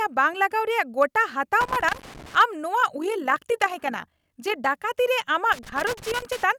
ᱵᱟᱝ ᱞᱟᱜᱟᱣ ᱨᱮᱭᱟᱜ ᱜᱚᱴᱟ ᱦᱟᱛᱟᱣ ᱢᱟᱲᱟᱝ ᱟᱢ ᱱᱚᱣᱟ ᱩᱭᱦᱟᱹᱨ ᱞᱟᱹᱠᱛᱤ ᱛᱟᱦᱮᱸᱠᱟᱱᱟ ᱡᱮ, ᱰᱟᱹᱠᱟᱹᱛᱤ ᱨᱮ ᱟᱢᱟᱜ ᱜᱷᱟᱨᱚᱸᱡᱽ ᱡᱤᱭᱚᱱ ᱪᱮᱛᱟᱱ